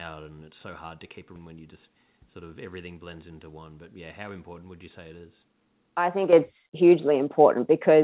out and it's so hard to keep a when you just sort of everything blends into one. But yeah, how important would you say it is? I think it's hugely important because